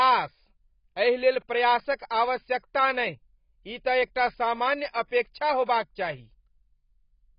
प्रयास? एहिलेल प्रयासक आवश्यकता नहि, ई तँ एकटा सामान्य अपेक्षा होबाक चाही।